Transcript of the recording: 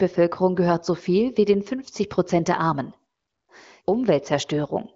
Weltbevölkerung gehört so viel wie den 50 Prozent der Armen. Umweltzerstörung.